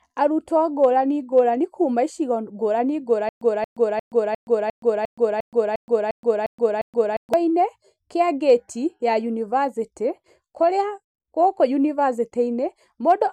arutwo ngũrani ngũrani kuuma icigo ngũrani ngũrani kĩhingo-inĩ kĩa ngĩti ya yunibacĩtĩ, kũrĩ gũkũ yunibacĩtĩ-inĩ, mũndũ